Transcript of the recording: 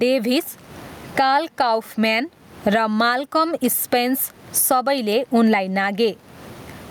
Davis, Carl Kaufman र Malcolm Spence सबैले उनलाई नाघे